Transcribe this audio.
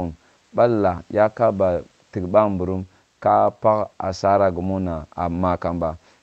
kun ba lla yaka ba tig mburum ka palah asara gimu na ama kamba